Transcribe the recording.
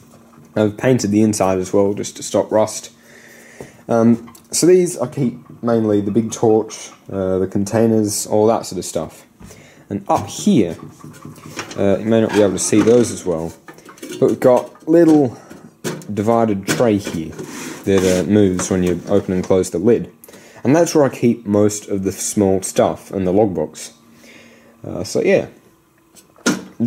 I've painted the inside as well just to stop rust. Um, so these I keep mainly the big torch, uh, the containers, all that sort of stuff. And up here, uh, you may not be able to see those as well, but we've got little divided tray here that uh, moves when you open and close the lid. And that's where I keep most of the small stuff in the box. Uh, so yeah,